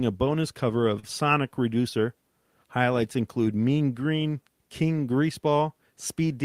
a bonus cover of Sonic Reducer. Highlights include Mean Green, King Greaseball, Speed